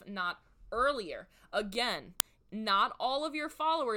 not earlier. Again, not all of your followers